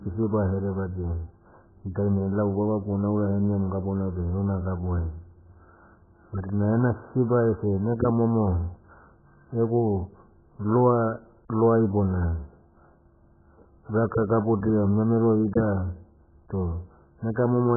sisiba herevadia. Dainai lau vavagu naura heniam gabuna beh heuna gabu ai. Badina ena sisiba ese nega momo, egu loa, loai bona, raka gabudia memero ida, toh, nega